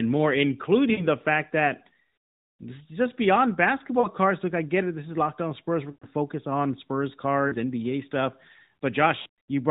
more, including the fact that this is just beyond basketball cards. Look, I get it. This is Locked On Spurs. We're focus on Spurs cards, NBA stuff. But Josh, you